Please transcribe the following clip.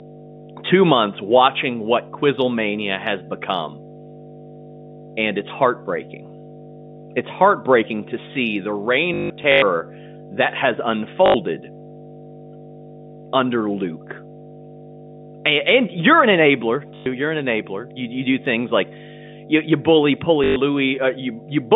Two months watching what Quizlemania has become. And it's heartbreaking. It's heartbreaking to see the reign of terror that has unfolded under Luke. And, and, you're an enabler too. You're an enabler. You you do things like you you bully pulley Louis uh, you you